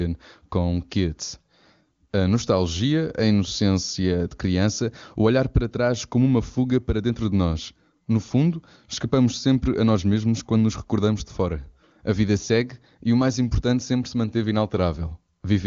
com Kids. A nostalgia, a inocência de criança, o olhar para trás como uma fuga para dentro de nós. No fundo, escapamos sempre a nós mesmos quando nos recordamos de fora. A vida segue e o mais importante sempre se manteve inalterável: